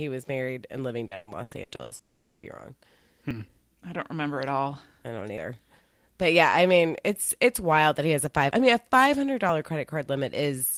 he was married and living down in Los Angeles, but be wrong. Hmm. I don't remember at all. I don't either. But yeah, I mean, it's it's wild that he has a five. I mean, a five hundred dollar credit card limit is